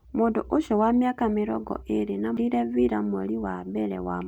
Mũndũ ũcio wa mĩaka mĩrongo ĩĩrĩ na aingĩrire Villa mweri wa mbere wa